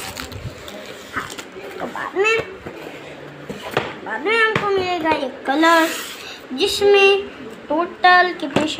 तो बाद में बाद में हमको मिलेगा ये कलर जिसमें टोटल कितने